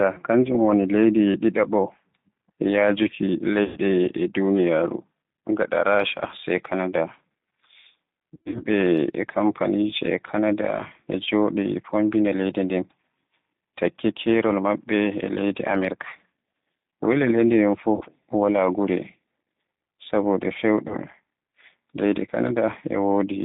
kanjum woni leydi ɗiɗaɓo e yajuki leydi e Duniya gaɗa Rasha sai Kanada. Yimɓe e kamfanije e Kanada e Joɗi fombina leydi ndin takki kerol maɓɓe e leydi Amirk. Woyla leydi ndin fuf wala gure saboda fewɗum. Leydi Kanada e wodi